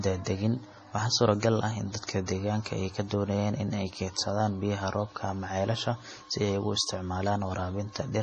daadagin. Waxaa suuragal ah in dadka deegaanka ay doonayaan in ay kaydsadaan biyaha roobka ama ceelasha si ay ugu isticmaalaan waraabinta